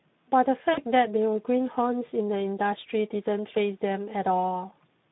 but the fact that they were greenhorns in the industry didn't faze them at all